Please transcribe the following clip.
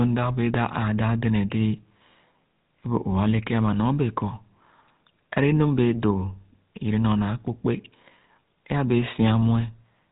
mda bẽẽ dáp aa daa dẽnẽ- déé bu ooh-eleké ãmã nyor ber kɔr ere inu mbere dõo é yere nyor na akpokpe e abẽẽ si- amue